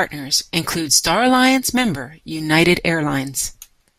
partners include Star Alliance member United Airlines.